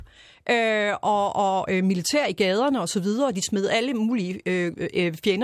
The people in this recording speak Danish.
øh, og, og øh, militær i gaderne og så videre, og de smed alle mulige øh, øh, fjender